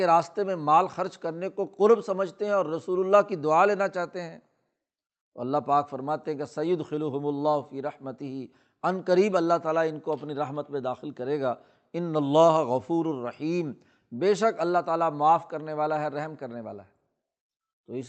کے راستے میں مال خرچ کرنے کو قرب سمجھتے ہیں اور رسول اللہ کی دعا لینا چاہتے ہیں تو اللہ پاک فرماتے ہیں کہ سید خلحم اللہ فی رحمت ہی عن قریب اللہ تعالیٰ ان کو اپنی رحمت میں داخل کرے گا ان اللہ غفور الرحیم بے شک اللہ تعالیٰ معاف کرنے والا ہے رحم کرنے والا ہے تو اس